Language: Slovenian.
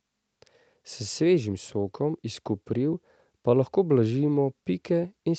S svežim sokom iz kopriv pa lahko blažimo pike